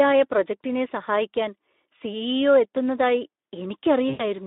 പ്രോജെക്ടിനെ സഹായിക്കാൻ C. E. O .എത്തുന്നതായി എനിക്കറിയില്ലായിരുന്നു.